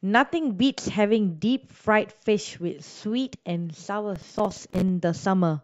nothing beats having deep fried fish with sweet and sour sauce in the summer